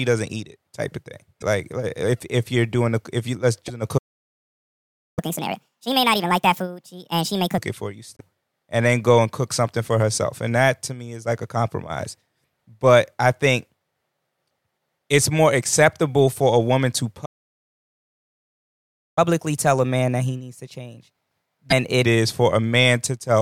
doesn't eat it type of thing like, if if you're doing a, if you let's just using a cooking scenario she may not even like that food she and she may cook it for you still and then go and cook something for herself and that to me is like a compromise but i think it's more acceptable for a woman to publicly tell a man that he needs to change than it is for a man to tell